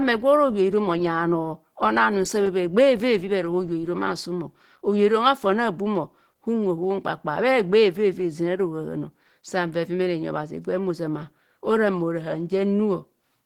ame gwa ore oyua hirom onyi bhanoo. Onang anum nsa bhe ebhoa egbee eveve bhe ro hoyua hirom aasum o, oyuna hirom afon abum nhohda unkpakpa bha egbee evevev hesin ara hohahan o